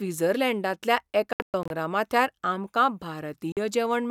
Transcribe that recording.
स्वित्झर्लंडांतल्या एका दोंगरा माथ्यार आमकां भारतीय जेवण